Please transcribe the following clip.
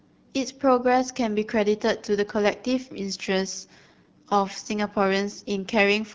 its progress can be credited to the collective of Singaporeans in caring for